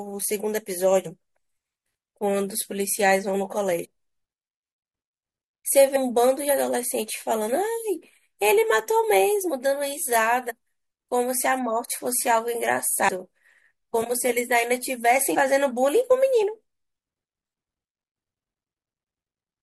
o segundo episódio, quando os policiais vão no colégio. Você vê um bando de adolescentes falando: ai, ele matou mesmo, dando risada, como se a morte fosse algo engraçado, como se eles ainda estivessem fazendo bullying com o menino.